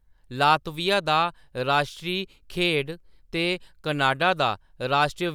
Latvia दा राश्ट्री खेढ ते कनाडा दा राश्टरी